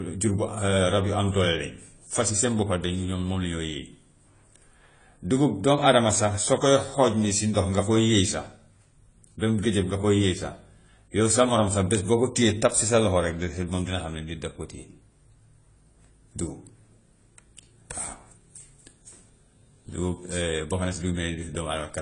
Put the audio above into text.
dugub rab yu am doole lañu. Fas yi seen boppa dañu ñoom moom lañoo yëy. Dugub doomu adama sax soo koy xooj nii si ndox nga koy yëy sax ba mu gëjëf nga koy yëy sax, yow sa morom sax bés boo ko téyee tap si sa loxo rek moom dina xam ne nit daf ko téye dugub waaw, dugub bokk na si lu may nit ki doomu adama